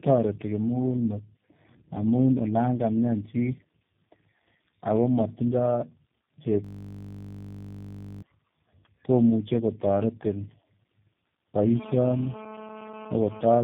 kotoreti kimugulmet amun olan kamian chi ako motindoo chepkondok komuche kotoretin boisioni okotoret